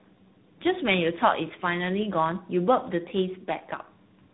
just when you thought it's finally gone you burp the taste back up